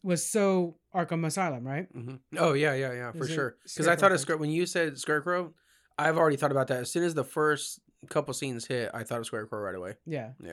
was so Arkham Asylum, right? Mm-hmm. Oh yeah, yeah, yeah, for sure. Because I thought of when you said Scarecrow. I've already thought about that. As soon as the first couple scenes hit, I thought of Scarecrow right away. Yeah. Yeah.